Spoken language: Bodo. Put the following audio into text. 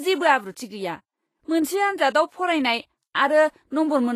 जेबो आब्रुथि गैया! मोनसे आनजादआव फरायनाय आरो नम्बर